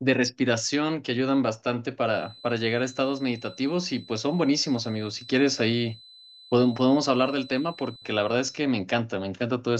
de respiración que ayudan bastante para, para llegar a estados meditativos y pues son buenísimos, amigos. Si quieres ahí podem- podemos hablar del tema porque la verdad es que me encanta, me encanta todo